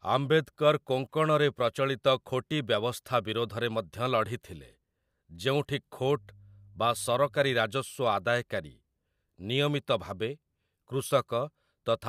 ଆମ୍ବେଦକର କୋଙ୍କଣରେ ପ୍ରଚଳିତ ଖୋଟି ବ୍ୟବସ୍ଥା ବିରୋଧରେ ମଧ୍ୟ ଲଢ଼ିଥିଲେ, ଯେଉଁଠି ଖୋଟ୍ ବା ସରକାରୀ ରାଜସ୍ୱ ଆଦାୟକାରୀ, ନିୟମିତ ଭାବେ କୃଷକ ତଥା